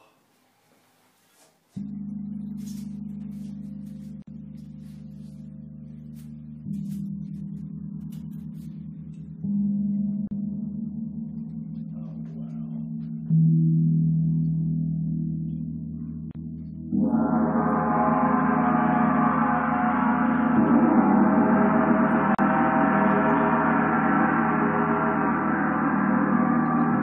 wow.